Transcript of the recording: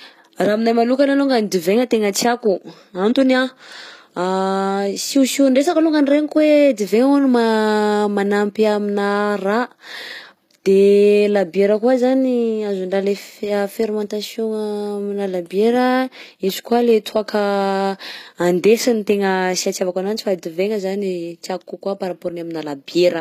Raha aminahy manokana alongany divaigna tegna tiako, antony anh siosion-dresaka alongany ny regniko hoe divay hono ma- manampy aminà rà. _x000D_ De labiera koa zany azon-draha lay f- fermentation-gna aminà labiera, izy koa le toaka andesiny tegna sy itiavako ananjy fa divaigna zany tiako kokoa par rapport ny aminà labiera.